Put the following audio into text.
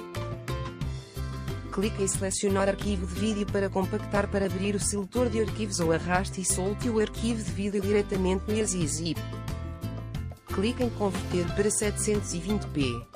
Clique em selecionar arquivo de vídeo para compactar para abrir o seletor de arquivos ou arraste e solte o arquivo de vídeo diretamente no easy Clique em converter para 720p